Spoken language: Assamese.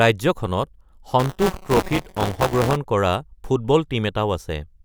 ৰাজ্যখনত সন্তোষ ট্ৰফীত অংশগ্ৰহণ কৰা ফুটবল টীম এটাও আছে।